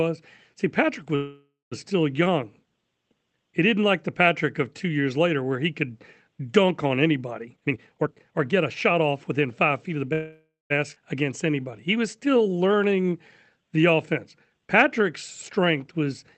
was. See, Patrick was still young. He did isn't like the Patrick of two years later where he could dunk on anybody. I mean, or or get a shot off within five feet of the basket against anybody. He was still learning the offense. Patrick's strength was,